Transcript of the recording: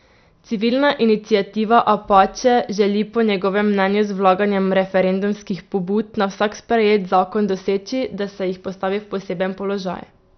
Civilna iniciativa Apače želi po njegovem mnenju z vlaganjem referendumskih pobud na vsak sprejet zakon doseči, da se jih postavi v poseben položaj.